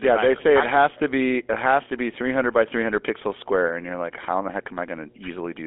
designer. Yeah, they say it has to be it has to be 300 by 300 pixels square, and you're like, how in the heck am I going to easily do